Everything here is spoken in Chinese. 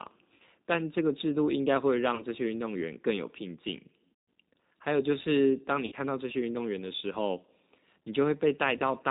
啦，但这个制度应该会让这些运动员更有拼劲。还有就是，当你看到这些运动员的时候，你就会被带到当